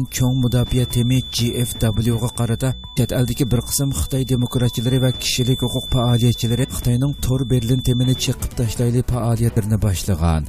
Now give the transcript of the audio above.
cho'ng mudofaa temi gfwga qarata chet eldagi bir qism xitoy demokratchilari va kishilik huquq faoliyatchilari xitoyning tor berlin temini chiqib tashlayli faoliyatlarini boshlagan